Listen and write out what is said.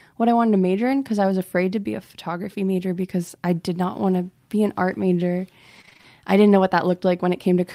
what I wanted to major in because I was afraid to be a photography major because I did not want to be an art major. I didn't know what that looked like when it came to